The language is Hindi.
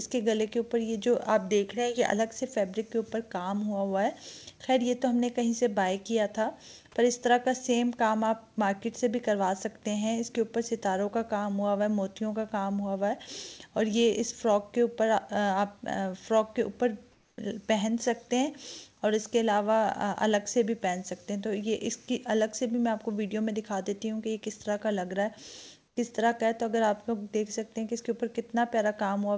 इसके गले के ऊपर ये जो आप देख रहे हैं ये अलग से फैब्रिक के ऊपर काम हुआ हुआ है खैर ये तो हमने कहीं से बाय किया था पर इस तरह का सेम काम आप मार्केट से भी करवा सकते हैं इसके ऊपर सितारों का काम हुआ हुआ है मोतियों का काम हुआ हुआ है और ये इस फ्रॉक के ऊपर आप फ्रॉक के ऊपर पहन सकते हैं और इसके अलावा अलग से भी पहन सकते हैं तो ये इसकी अलग से भी मैं आपको वीडियो में दिखा देती हूँ कि ये किस तरह का लग रहा है किस तरह का है तो अगर आप लोग देख सकते हैं कि इसके ऊपर कितना प्यारा काम हुआ हुआ